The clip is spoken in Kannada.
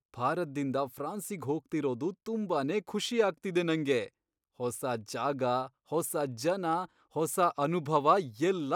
ಭಾರತ್ದಿಂದ ಫ್ರಾನ್ಸಿಗ್ ಹೋಗ್ತಿರೋದು ತುಂಬಾನೇ ಖುಷಿ ಆಗ್ತಿದೆ ನಂಗೆ. ಹೊಸ ಜಾಗ, ಹೊಸ ಜನ, ಹೊಸ ಅನುಭವ ಎಲ್ಲ